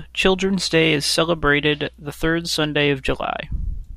Children's Day is celebrated the third Sunday of July.